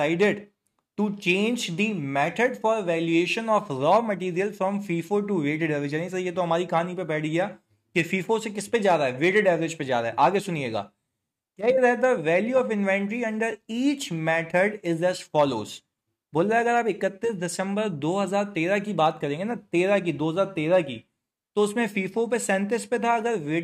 decided to change the method for valuation of raw material from FIFO to weighted average यानी sir ये तो हमारी कहानी पे बैठ गया कि FIFO से किस पे जा रहा है weighted average पे जा रहा है आगे सुनिएगा क्या कह रहा है the value of inventory under each method is as follows बोल रहे अगर आप 31 दिसंबर 2013 की बात करेंगे ना 13 की 2013 की तो उसमें फीफो पे सैंतीस पे था अगर